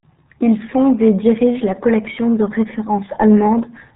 Il fonde et dirige la collection de référence allemande